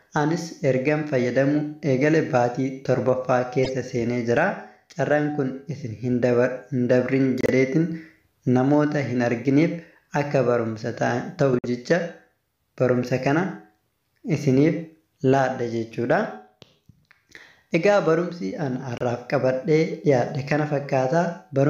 Anis ergan fayyadamu eegala baatii torbaffaa keessa seenee jira. Carraan kun isin hin dabrin jedheetiin namoota hin argineef akka barumsa ta'u jecha barumsa kana isiniif laadha jechuudha. Egaa barumsi an har'aaf qabadhee dhiyaadhe kana fakkaataa